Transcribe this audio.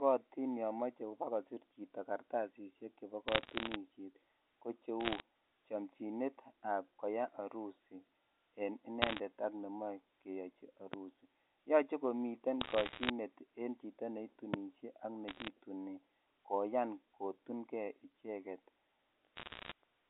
makatin ya mache pa kosir chito kartasishek chepo katunisie kp che u chamchinet ap koyai arusit eng' inedet ak ne mache koyai arusit. Yache komiten kashinet eng' chito ne itunishe ak ne kituni koyan kotun gei icheget